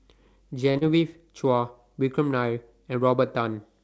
Genevieve Chua Vikram Nair and Robert Tan